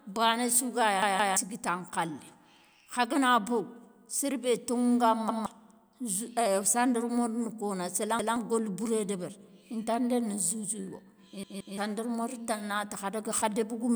bané sou ga yéy ana siguita nkhalé, kha gana bogou, sér bé tonŋou nga makha, ju euuh sandarmori ni kona. séla ngami goli bouré débéri, inta ndéné juge wo, ina sandarmori tana tékh adaga kha débégoumé